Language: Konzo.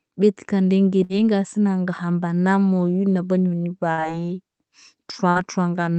betu kandi engeri eyu ingabya isinangahambanamuyo nabanywani bayi. Ithwabya ithwanginaghenda